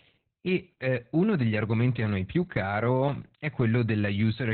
E eh, uno degli argomenti a noi più caro è quello della user